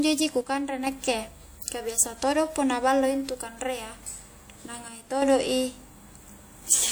ji ku kanre nakke ka biasa todo punna ballo intu kanrea na ngai todo' i